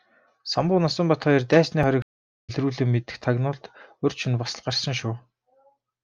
Самбуу Насанбат хоёр дайсны хориглолтыг илрүүлэн мэдэх тагнуулд урьд шөнө бас л гарсан шүү.